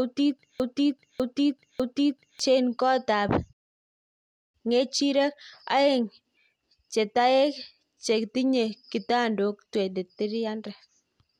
sautit kot ap ngerjek aeng cheng taeng cheng tinye kitandok 2300